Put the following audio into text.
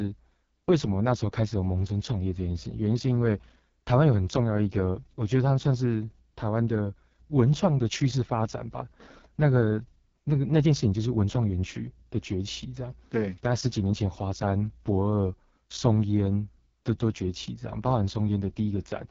为什么那时候开始有萌生创业这件事情？原因是因为台湾有很重要一个，我觉得它算是台湾的文创的趋势发展吧，那个。那个那件事情就是文创园区的崛起，这样对，大概十几年前，华山、博二、松烟都都崛起，这样包含松烟的第一个展，